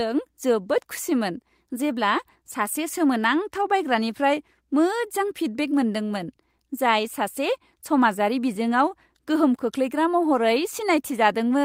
जों जोबोद खुसिमोन जेब्ला सासे सोमोनांथाव बायग्रानिफ्राय मोजां फिडबेक मोनदोंमोन, जाय सासे समाजारि बिजोंआव गोहोम खोख्लैग्रा महरै सिनायथिजादोंमोन।